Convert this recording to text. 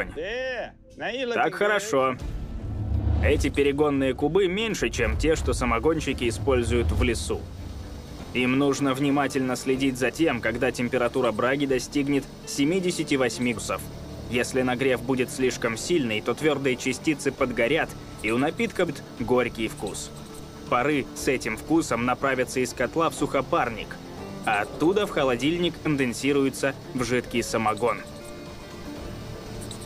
Так хорошо. Эти перегонные кубы меньше, чем те, что самогонщики используют в лесу. Им нужно внимательно следить за тем, когда температура браги достигнет 78 градусов. Если нагрев будет слишком сильный, то твердые частицы подгорят, и у напитка будет горький вкус. Пары с этим вкусом направятся из котла в сухопарник, а оттуда в холодильник конденсируются в жидкий самогон –